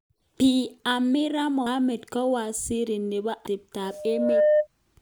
Bi Amina Mohammed kowaziri nebo atebtak emet.